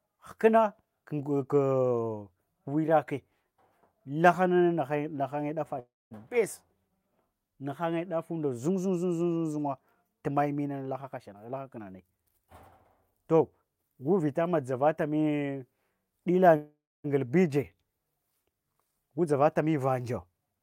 hkna kwirake, lahana naha ge ɗafaɗa best nahanye dafunda dʒun dʒun dʒunwa, tu mayi mi laha hasha taha wuna. To gu vita mazata mi ɗila ngbije gu